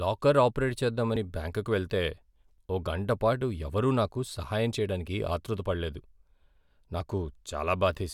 Locker operate చేద్దామని బ్యాంకుకి వెళితే, ఓ గంట పాటు ఎవరూ నాకు సహాయం చేయడానికి ఆత్రుతపడలేదు. నాకు చాలా బాధేసింది.